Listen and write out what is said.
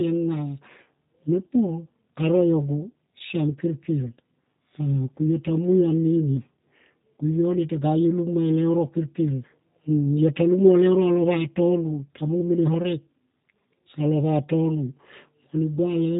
anga mepur ka noyo go siam kirkir yo ta mui anini yo taga lung mo e leuro kirkir yo ta lung mo leuro alo vatomo mung me ne horek anga lone vatono. Mo ne gua le